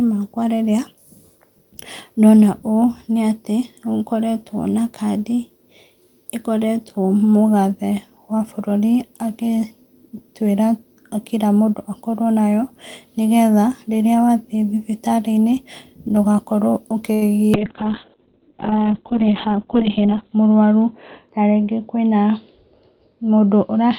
makwa, rĩrĩa ndona ũndũ ũyũ, nĩ atĩ nĩgũkoretwo na kandi, ikoretwo mũgathe wa bũrũri agĩtwĩra kira mũndũ akorwo nayo , nĩgetha rĩrĩa wathiĩ thibitarĩ-inĩ ndũgakorwo ũkĩgiĩka a kũrĩha kũrĩhĩra mũrwaru , na rĩngĩ kwĩna mũndũ ũraheo